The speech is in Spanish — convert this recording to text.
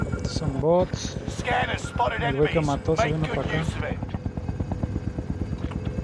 Some bots. Scanners spotted El que mató se vino para acá.